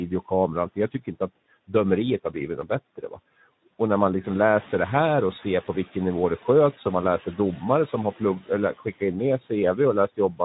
videokameror och allt. Jag tycker inte att dömeriet har blivit något bättre. Va? Och när man liksom läser det här och ser på vilken nivå det sköts man läser domare som har plugg, eller skickat in mer CV och läst